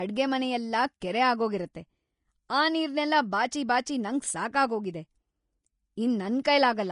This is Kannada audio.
ಅಡ್ಗೆಮನೆಯೆಲ್ಲ ಕೆರೆ ಆಗೋಗಿರತ್ತೆ, ಆ ನೀರ್ನೆಲ್ಲ ಬಾಚಿ ಬಾಚಿ ನಂಗ್ ಸಾಕಾಗೋಗಿದೆ, ಇನ್ನ್‌ ನನ್ಕೈಲಾಗಲ್ಲ.